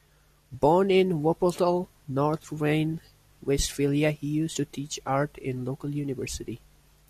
Born in Wuppertal, North Rhine-Westphalia, he used to teach art in the local university.